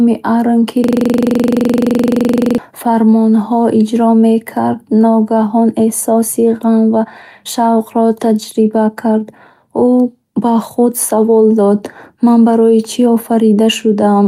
номи Арон, ки фармонҳо иҷро мекард, ногаҳон эҳсоси ғам ва шавқро таҷриба кард. Ӯ ба худ савол дод: Ман барои чӣ офарида шудаам?